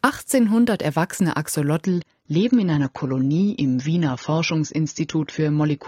1800 erwachsene Axolotl leben in einer Kolonie im Wiener Forschungsinstitut für